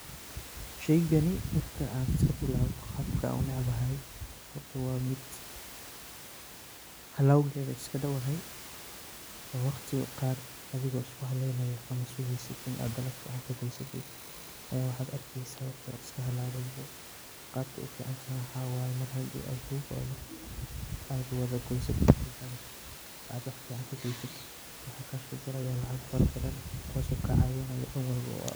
Sheygani marka an sibilawo qabka an unecbahay horta wa mid halowgeda iskadowyahay oo adigo iskuhaleynaya ama sugeysid in ad dalaga wax kagosatid aya waxad arkeysa wixi oo iskahalawe. Qabkey uficantahay waxa waye mar hadey kugoado oo ad wadagoysatid oo wax fican heshid waxa kasogalaya lacag fara badan kuwaso kacawinayo dan walbo oo